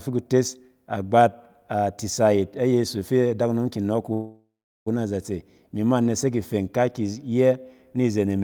kufi kutes agbat a tisa yit a yeso fɛ adakunom kin nↄↄk iwu na zatse. Imi ma in nesek ifeng kokyi iyɛ ni zenen me